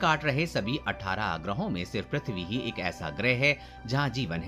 काट रहे सभी 18 ग्रहों में सिर्फ पृथ्वी ही एक ऐसा ग्रह है जहां जीवन